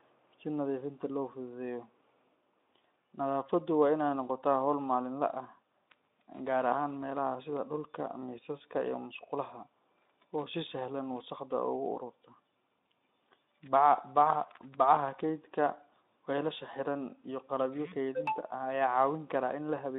si nadiifinta loo fududeeyo. Nadaafaddu waa in ay noqotaa hawl maalinle ah, gaar ahaan meelaha sida dhulka, miisaska, iyo musqulaha oo si sahlan wasakhda ugu ururta. Bacaha kaydka, weelasha xiran, iyo qalabyo kaydinta ah ayaa caawin kara in la habeeyo